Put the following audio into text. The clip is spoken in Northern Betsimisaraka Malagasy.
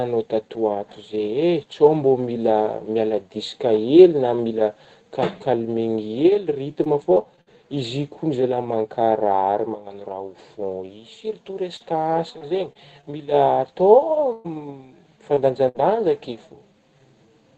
agnao tatoato zee eh, so mbô mila miala diska hely na mba mila kalkalmena hely ritima fô izy io ko zalahy mankarary magnagno raha au fond io sirto resaka asa zegny, mila atao mifandanjandanja akeo fô